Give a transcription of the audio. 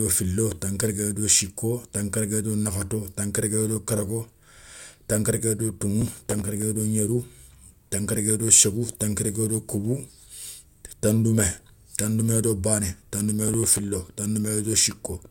filo, tankargué do siko, tankargué do nakhato, tankargué do karago, tankargué do toumou, tankargué do gnérou, tankargué do ségou, tankargué do kébou, tandoumé, tandoumé do bané, tandoumé do filo, tandoumé do siko,